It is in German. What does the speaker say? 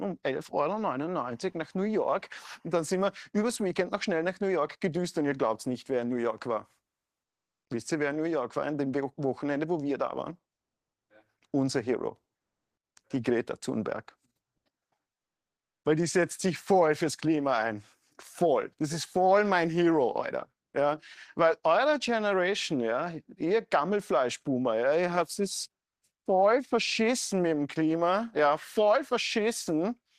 um 11,99 Euro nach New York. Und dann sind wir übers Weekend noch schnell nach New York gedüst und ihr glaubt nicht, wer in New York war. Wisst ihr, wer in New York war an dem Wochenende, wo wir da waren? Unser Hero, die Greta Thunberg. Weil die setzt sich voll fürs Klima ein. Voll. Das ist voll mein Hero, Alter. Ja, weil eurer Generation, ja, ihr Gammelfleischboomer, ja, ihr habt es voll verschissen mit dem Klima, ja, voll verschissen,